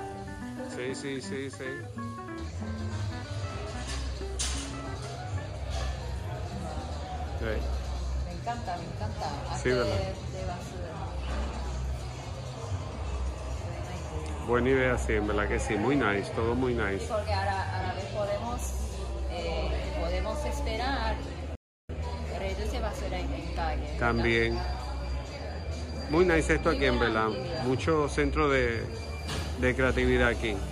Sí, sí, sí, sí. Me encanta, me encanta. de basura. Buena idea, sí, en verdad que sí, muy nice, todo muy nice. porque ahora, eh, podemos esperar, pero podemos, se podemos a hacer ahí en, en calle. También. Muy nice esto aquí, en verdad. Mucho centro de, de creatividad aquí.